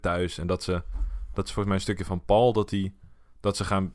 thuis. En dat ze, dat is volgens mij een stukje van Paul, dat, die, dat ze gaan